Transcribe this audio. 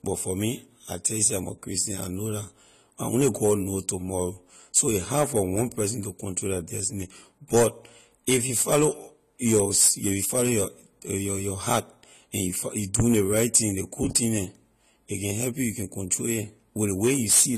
but for me I tell you say i’m a christian I know la only god know tomorrow so a hard for one person to control la destiny but if you follow your se- if you follow your your your your heart and you fol- do ley right thing ley good thing neh a can help you, you can control it with ley way you see